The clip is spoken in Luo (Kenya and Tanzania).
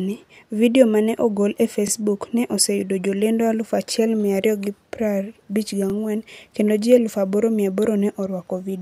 vidio ma ne ogol e Facebook, ne oseyudo jolendo 1,254 kendo ji 8,800 ne orwako